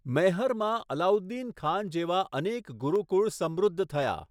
મૈહરમાં અલાઉદ્દીન ખાન જેવા અનેક ગુરુકુળ સમૃદ્ધ થયા.